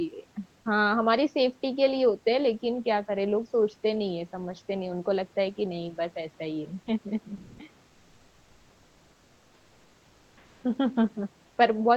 चाहिए हाँ हमारी सेफ्टी के लिए होते हैं लेकिन क्या करें लोग सोचते नहीं है समझते नहीं उनको लगता है कि नहीं बस ऐसा ही है पर बहुत